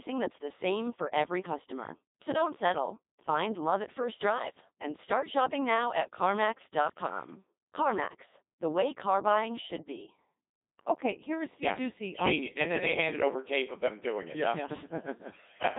that's the same for every customer. So don't settle. Find love at first drive and start shopping now at CarMax.com. CarMax, the way car buying should be. Okay, here is Steve yeah, Doocy. Uh, and then they handed over tape of them doing it. Yeah. Yes.